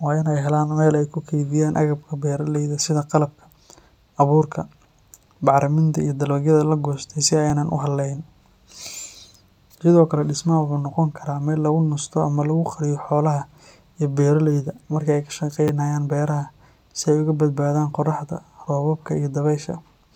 waa inay helaan meel ay ku kaydiyaan agabka beeraleyda sida qalabka, abuurka, bacriminta iyo dalagyada la goostay si aanay u hallayn. Sidoo kale, dhismaha waxa uu noqon karaa meel lagu nasto ama lagu qariyo xoolaha iyo beeraleyda marka ay ka shaqeynayaan beeraha si ay uga badbaadaan qorraxda, roobka iyo dabaysha.